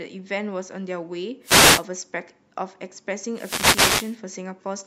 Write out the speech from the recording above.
event was their way of of expressing appreciation for Singapore's